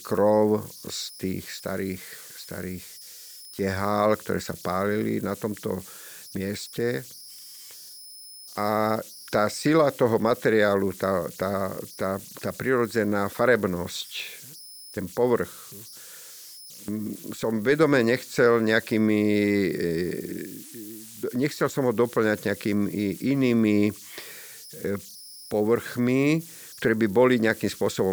krov z tých starých, starých tehál, ktoré sa pálili na tomto mieste. A tá sila toho materiálu, tá, tá, tá, tá prirodzená farebnosť, ten povrch, mm, som vedome nechcel nejakými, e, e, nechcel som ho doplňať nejakými inými e, povrchmi, ktoré by boli nejakým spôsobom